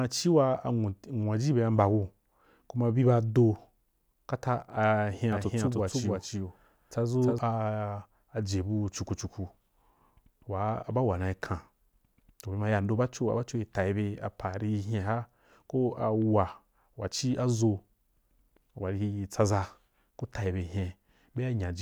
ci waa anwu waji be ma mbagu ba a do kata a hen wa tsotso buwa ciyo tsadʒu a jebu cukucuku waa ba wuwa naikan u ma ya ndou baco a baco ri tayi be apa wari yi hen a ga ko a wuwa wa ci aʒo wa ri tsaʒa ku tayi be hen beya nya